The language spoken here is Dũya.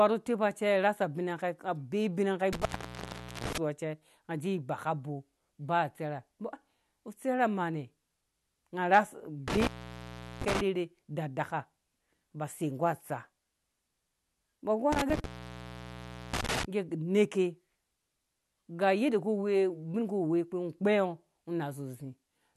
ba rru tepa cɛ rasa binga ubin nga kai nga di ba ka abo ba tsɛra mbɔ ah utsera mara nga rasa rherhe da daka ba sei nggu atsa. mbɔ gɔr ngge neke ga yadda kuwe ubin ku we kpi nga kpee ngo ngɔ nga zuzĩ